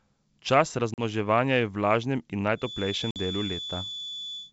Čas razmnoževanja je v vlažnem in najtoplejšem delu leta.